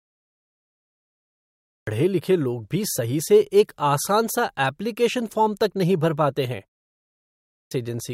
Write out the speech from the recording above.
पढ़े लिखे लोग भी सही से एक आसान सा एप्लिकेशन फ़ॉर्म तक नहीं भर पाते हैं। एजेंसी